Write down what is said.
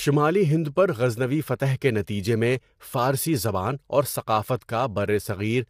شمالی ہند پر غزنوی فتح کے نتیجے میں فارسی زبان اور ثقافت کا برصغیر